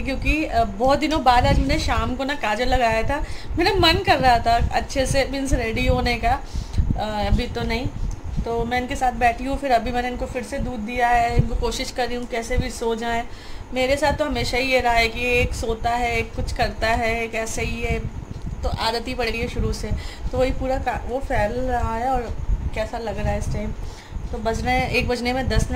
क्योंकि बहुत दिनों बाद आज मैंने शाम को ना काजल लगाया था मेरा मन कर रहा था अच्छे से मीन्स रेडी होने का अभी तो नहीं तो मैं इनके साथ बैठी हूँ फिर अभी मैंने इनको फिर से दूध दिया है इनको कोशिश कर रही हूँ कैसे भी सो जाएं मेरे साथ तो हमेशा ही ये रहा है कि एक सोता है एक कुछ करता है एक ऐसे ही है तो आदत ही पड़ गई है शुरू से तो वही पूरा वो फैल रहा है और कैसा लग रहा है इस टाइम तो बज रहे हैं एक बजने में दस